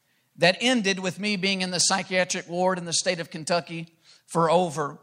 that ended with me being in the psychiatric ward in the state of Kentucky for over